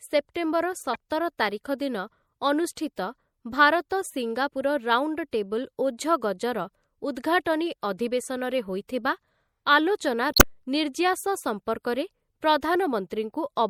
September ସତର ତାରିଖ ଦିନ ଅନୁଷ୍ଠିତ ଭାରତ ସିଙ୍ଗାପୁର ରାଉଣ୍ଡଟେବୁଲ ଓଝଗଜର ଉଦ୍‌ଘାଟନୀ ଅଧିବେଶନରେ ହୋଇଥିବା ଆଲୋଚନାର ନିର୍ଯ୍ୟାସ ସଂପର୍କରେ ପ୍ରଧାନମନ୍ତ୍ରୀଙ୍କୁ